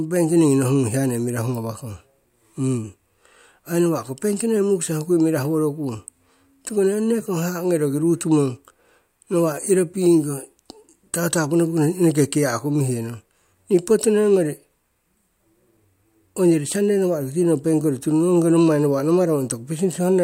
benki ningi nohungung hiya nei mirahu ngawakong. Ai nawa'ko benki nei mukisa hukui riku mirahu worokung. Tiko ho nekong haha' ongi roki ruu tumong nawa' iro pingko tatapu nopihe, eneke kiaku ko mihenong. Ni poti noi ngori onyori sunday nawa' roki ti nong benki kori tu' ongiko nomai namakong ong nommai business honna